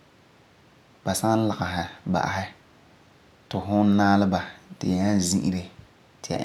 Ba san lagesɛ ti nyaa zi'ire la taaba ti ya nyaa